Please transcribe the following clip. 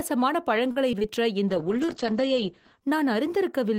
வித்தியாசமான பழங்களை விற்ற இந்த உள்ளூர்ச் சந்தையை நான் அறிந்திருக்கவில்லை.